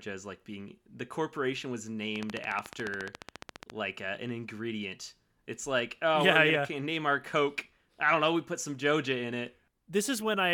is like being the corporation was named after like a, an ingredient. It's like, oh, yeah, we yeah. can name our Coke. I don't know. We put some Joja in it. This is when I